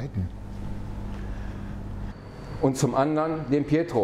Und zum anderen den Pietro,